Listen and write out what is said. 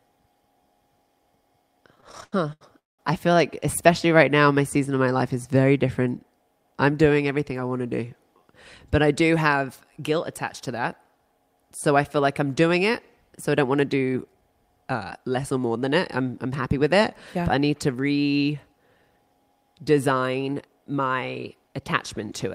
huh, I feel like, especially right now, my season of my life is very different. I'm doing everything I want to do. But I do have guilt attached to that. So I feel like I'm doing it. So I don't want to do uh, less or more than it. I'm, I'm happy with it. Yeah. But I need to redesign my attachment to